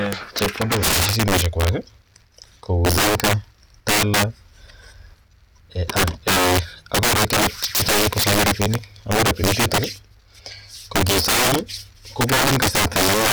chepkondok en simoishek chwak Kou Zenka loan, Tala loanak korik alak chechang kosame rabinik amun arabinik chuton kongisom kogonin kasarta nenywach